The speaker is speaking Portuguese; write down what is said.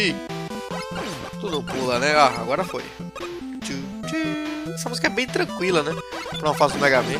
Tu não pula, né? Ah, agora foi. Essa música é bem tranquila, né? Pra uma fase do Mega Man.